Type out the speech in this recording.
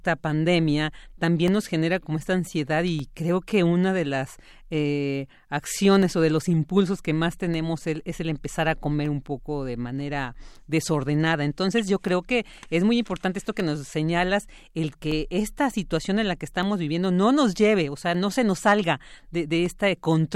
esta pandemia también nos genera como esta ansiedad y creo que una de las eh, acciones o de los impulsos que más tenemos es el empezar a comer un poco de manera desordenada. Entonces yo creo que es muy importante esto que nos señalas, el que esta situación en la que estamos viviendo no nos lleve, o sea, no se nos salga de, de este control